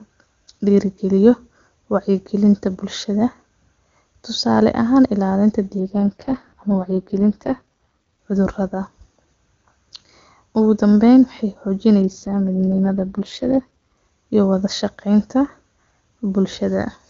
dirigaliyo wacya galiinta bulshada. Tosale ahan ilaliinta deeganka wacya galiinta cudhuradha. Ugu dambeyn waxay xoojinysa muhiimada bulsahada iyo wadha shageynta bulshada.